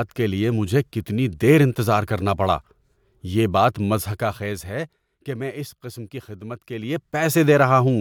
کے لیے مجھے کتنی دیر انتظار کرنا پڑا! یہ بات مضحکہ خیز ہے کہ میں اس قسم کی خدمت کے لیے پیسے دے رہا ہوں۔